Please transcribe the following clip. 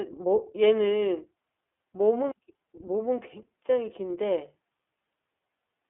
모, 얘는 몸은 몸은 굉장히 긴데